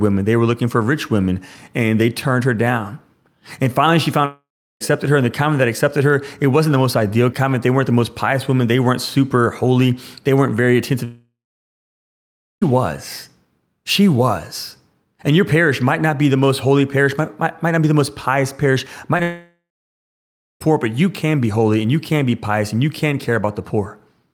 women, they were looking for rich women, and they turned her down. And finally, she found accepted her, and the convent that accepted her, it wasn't the most ideal convent. They weren't the most pious women. They weren't super holy. They weren't very attentive was. She was. And your parish might not be the most holy parish, might, might, might, not be the most pious parish, might not poor, but you can be holy and you can be pious and you can care about the poor.